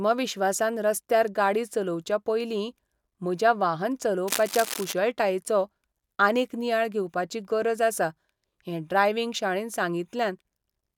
आत्मविश्वासान रस्त्यार गाडी चलोवच्या पयलीं म्हज्या वाहन चलोवपाच्या कुशळटायेचो आनीक नियाळ घेवपाची गरज आसा हें ड्रायविंग शाळेन सांगितल्यान